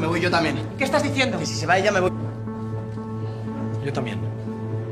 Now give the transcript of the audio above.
me voy yo también. ¿Qué estás diciendo? Que si se va ella, me voy Yo también.